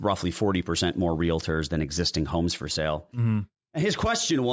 roughly 40% more realtors than existing homes for sale. Mm-hmm. his question